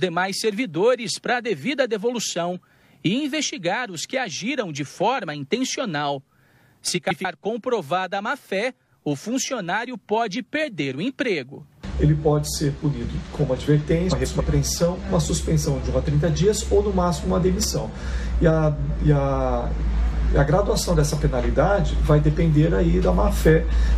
demais servidores para a devida devolução e investigar os que agiram de forma intencional. Se ficar comprovada a má-fé, o funcionário pode perder o emprego. Ele pode ser punido com uma advertência, uma repreensão, uma suspensão de 1 a 30 dias ou, no máximo, uma demissão. E a, e a, a graduação dessa penalidade vai depender aí da má-fé